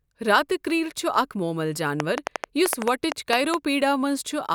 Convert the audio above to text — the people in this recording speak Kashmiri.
راتہٕ کرٛیٖل چھُ اَکھ مۄمَل جانور، یُس وۄٹٕچؠ کَیرۆپٹٕرا مَنٛز چھُ